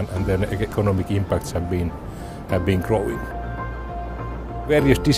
and, then economic impacts have been, have been growing various